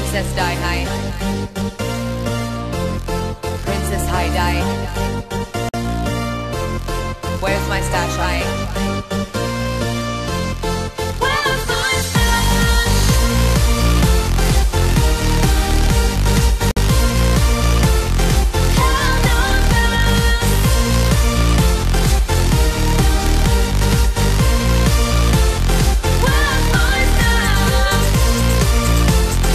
Princess Die High. Princess Die. Where's my stash high?